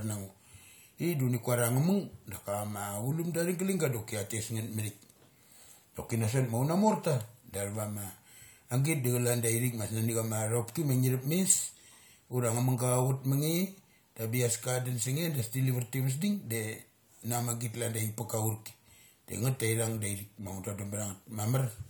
na ngo. Ithik do ngu kuar ia nga mung daka ma chulumda athava galing ga doki tha tes ngeth mathik. Doki na sot ma unamorta da athavama agit da chalan dai thi k ma snuni ama thoki ma ngi thup mes, ura ngamung ga cha chut mange, da abias ka cha dunsa nge da ti lavar ta vas ding, de na ma git klan dai thik pa kaur ki. Da ngeth da i ithung da ithik ma undon dum btha ngeth mamar.